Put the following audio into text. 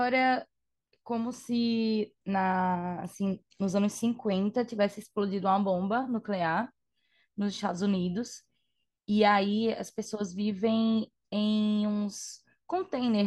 história como se na, assim, nos anos 50 tivesse explodido uma bomba nuclear nos Estados Unidos. E aí as pessoas vivem em uns containers,